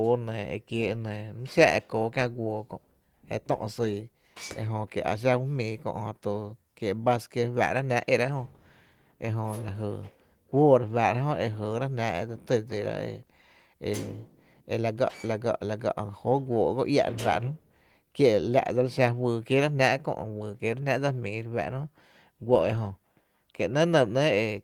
e nɇɇ e nɇɇ my xáá’ e kiä’ guoo kö’ e tö’ syy, ejö kie’ a xa ju jmíi kö jö, ekiee’ vasquet fáá’raá’ e eráá’ e jö jö tu kuóo re f´paá’ra´’ jö e jɇɇráá’ jnáá’ e dse ty dsirá’a e la gá’ la gá’, la gá’ jóoó guóó’ go iä’ re fáá’ra jö kiela’ dseli xá juyy kieerá’ jná’, juyy kierá’ jnáá’ dsa jmíi re faá´’ra jö guó ejö, kie’ ‘néé’ enɇ ba e